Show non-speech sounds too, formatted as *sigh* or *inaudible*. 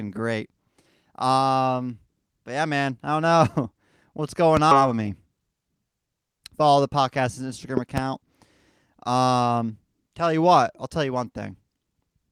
great. Um, but yeah, man, I don't know *laughs* what's going on. on with me? Follow the podcast's Instagram account. Um, tell you what, I'll tell you one thing.